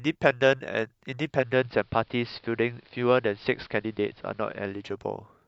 independent and independents has parties fielding fewer than six candidates are not eligible